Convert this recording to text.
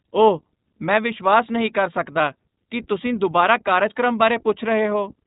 ਓਹ, ਮੈਂ ਵਿਸ਼ਵਾਸ ਨਹੀਂ ਕਰ ਸਕਦਾ ਕਿ ਤੁਸੀਂ ਦੁਬਾਰਾ ਕਾਰਜਕ੍ਰਮ ਬਾਰੇ ਪੁੱਛ ਰਹੇ ਹੋ!